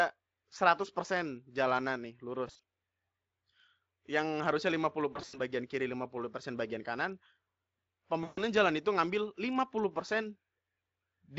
100% jalanan nih lurus yang harusnya 50% bagian kiri 50% bagian kanan pembangunan jalan itu ngambil 50% di